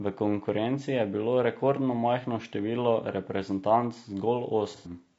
V konkurenci je bilo rekordno majhno število reprezentanc, zgolj osem.